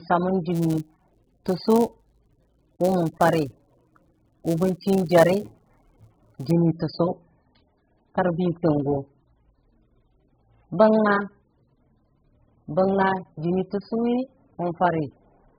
n'samən jənni təgʊ wʊ mən farə wʊ bənji jarə jini təsʊ karbən ying tən gʊ bən nga bən nga jəni tigu nfarə